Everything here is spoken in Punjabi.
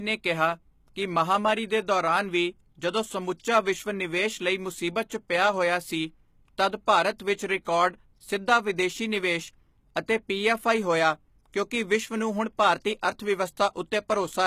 ਨੇ ਕਿਹਾ ਕਿ ਮਹਾਮਾਰੀ ਦੇ ਦੌਰਾਨ ਵੀ, ਜਦੋਂ ਸਮੁੱਚਾ ਵਿਸ਼ਵ ਨਿਵੇਸ਼ ਲਈ ਮੁਸੀਬਤ ਚ ਪਿਆ ਹੋਇਆ ਸੀ, ਤਦ ਭਾਰਤ ਵਿੱਚ ਰਿਕਾਰਡ ਸਿੱਧਾ ਵਿਦੇਸ਼ੀ ਨਿਵੇਸ਼ ਅਤੇ ਪੀਐੱਫ਼ਆਈ ਹੋਇਆ ਕਿਉਂਕਿ ਵਿਸ਼ਵ ਨੂੰ ਹੁਣ ਭਾਰਤੀ ਅਰਥਵਿਵਸਥਾ ਉੱਤੇ ਭਰੋਸਾ